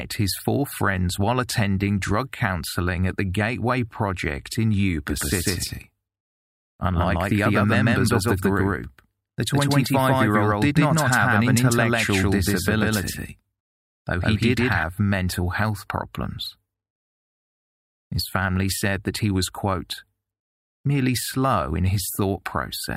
his four friends while attending drug counselling at the Gateway Project in Yuba City. Unlike the other members of the group, the 25 year old did not have an intellectual disability, though he did have mental health problems. His family said that he was, quote, merely slow in his thought process.